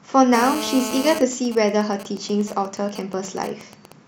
for now she is eager to see whether her teachings alter campus life